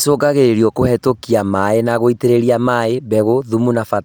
Nĩicũngagĩrĩrio kũhetũkĩra maĩ na gũitĩrĩria maĩ, mbegũ, thumu na